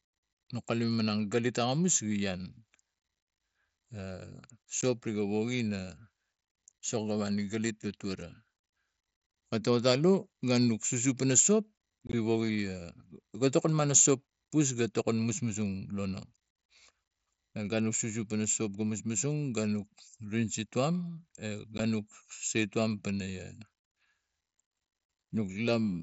nok kalum managn gali tokamus vian a sop riga woge ina sok lo anik gari la tuara togatalu gun nok susu pana sop gi woge a gi tokon mana sop pusgatokon musmusung gun nok susu pana sop ga musmus ga nok rinse tuam e ganok swe tuam pana e nok lam